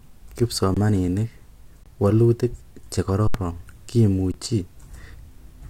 kipsomaninik wolutik chekororn kimuchi